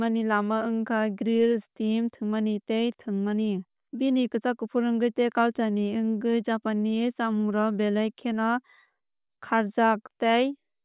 thwngmani lama wngkha grill steam thwngmani tei thwngmani. Bini kwchak kuphur wngwi tei culture ni mungwi Japanese chamungrok belai kheno khárjak tei